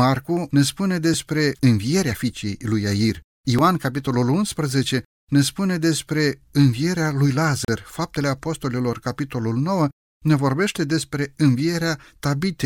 Marcu ne spune despre învierea fiicei lui Air. Ioan, capitolul 11, ne spune despre învierea lui Lazar, faptele apostolilor, capitolul 9, ne vorbește despre învierea Tabitei,